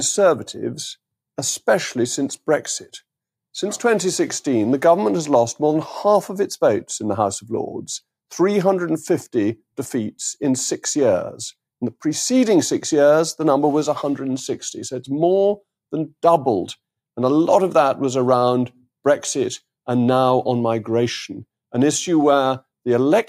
Conservatives, especially since Brexit. Since 2016, the government has lost more than half of its votes in the House of Lords, 350 defeats in six years. In the preceding six years, the number was 160, so it's more than doubled. And a lot of that was around Brexit and now on migration an issue where the